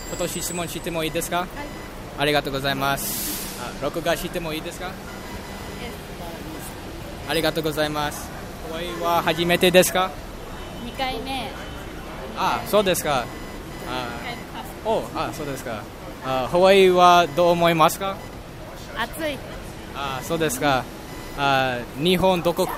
今年質問してもいいですか、はい、ありがとうございますあ録画してもいいですかありがとうございますハワイは初めてですか2回目ああそうですかあおあそうですかあホワイはどう思いますか暑いあそうですかあ日本どこ